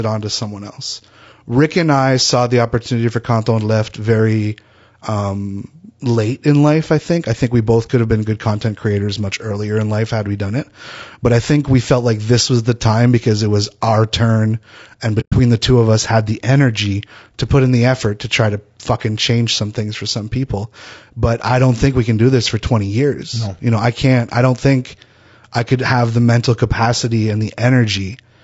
it on to someone else. Rick and I saw the opportunity for Canton Left very um, late in life, I think. I think we both could have been good content creators much earlier in life had we done it. But I think we felt like this was the time because it was our turn. And between the two of us, had the energy to put in the effort to try to fucking change some things for some people. But I don't think we can do this for 20 years. No. You know, I can't, I don't think I could have the mental capacity and the energy